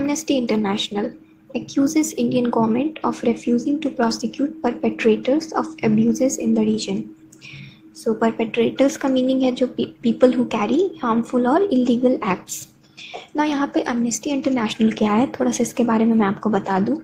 amnesty International accuses Indian government of refusing to prosecute perpetrators of abuse in the region so perpetrators का meaning है जो people who carry harmful और illegal acts ना यहाँ पे Amnesty international क्या है थोड़ा सा इसके बारे में मैं आपको बता दूँ